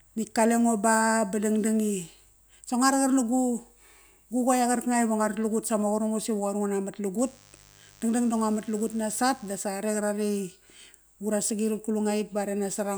Natk qalengo ba, ba dangdang i, sa ngua raqar nagu, gu qoe qarkanga ive ngu rat lagut sama qurungas iva qoir ngu na mat lagut. Dangdang da ngua mat lagut nosat da are qarare I ura sagit ut qulungait da are nasarango